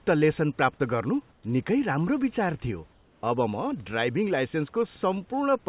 Lesson प्राप्त गर्नु निकै राम्रो विचार थियो! अब म ड्राइभिङ लाइसेन्सको सम्पूर्ण